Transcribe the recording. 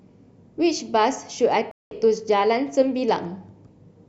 which bus should I take to Jalan Sembilang